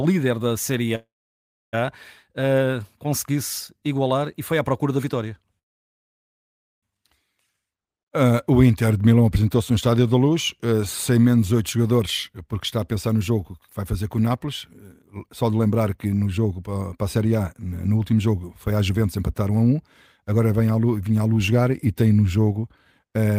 líder da Série A, uh, conseguisse igualar e foi à procura da vitória. Uh, o Inter de Milão apresentou-se no Estádio da Luz, uh, sem menos oito jogadores, porque está a pensar no jogo que vai fazer com o Nápoles. Uh, só de lembrar que no jogo para, para a Série A, no último jogo, foi à Juventus empatar 1 a 1. Agora vem à Luz, vinha à Luz jogar e tem no jogo